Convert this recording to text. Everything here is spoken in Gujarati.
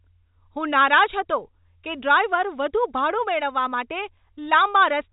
હું નારાજ હતો કે ડ્રાઈવર વધુ ભાડું મેળવવા માટે લાંબા રસ્તે